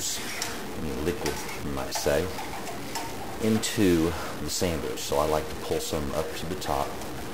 any liquid you might say, into the sandwich. So I like to pull some up to the top,